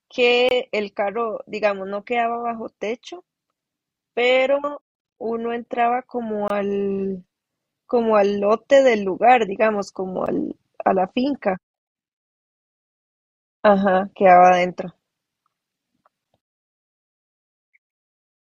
que el carro, digamos, no quedaba bajo techo, pero uno entraba como al, como al lote del lugar, digamos, como al, a la finca. Ajá, quedaba adentro.